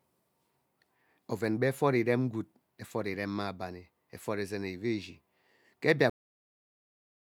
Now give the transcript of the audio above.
oven be efot irem gwood etot irem mme abami efot ezen evive ishi. ke Biakpan